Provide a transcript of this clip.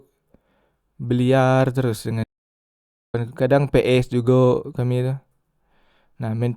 biliar tros dengan kawan ku kadang ps jugok kami tu, nah maen